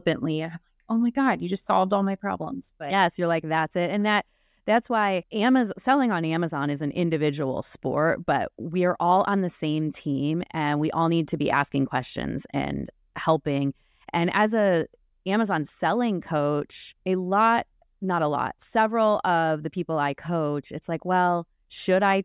flippantly. And I'm like, oh my God, you just solved all my problems. But yes, you're like, that's it. And that that's why Amazon selling on Amazon is an individual sport, but we are all on the same team and we all need to be asking questions and helping. And as a Amazon selling coach, a lot, not a lot, several of the people I coach, it's like, well, should I